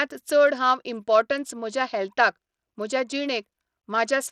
चड हांव इम्पोर्टंस म्हज्या हॅल्थाक, म्हज्या जिणेक, म्हाज्या